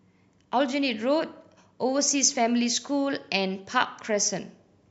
Aljunied Road Overseas Family School and Park Crescent